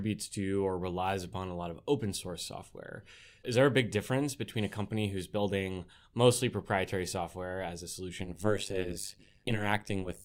to or relies upon a lot of open source software. Is there a big difference between a company who's building mostly proprietary software as a solution versus interacting with